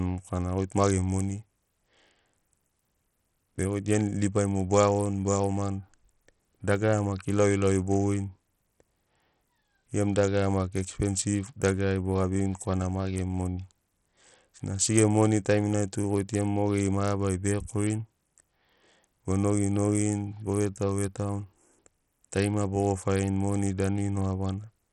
korana goi tu ma gemu moni. Be goi tug emu libai mogo bo iagoni bo iagomani dagara maki ilauilauri bo voirini gemu dagara maki expensiv dagarari bo gabini korana ma gemu moni sena asi gemu moni taimiri ai tu goi tu mogeri mabarari bege korini bo nogi nogini bo vetau vetauni tarima bo gofarini moni danuri no gabi gana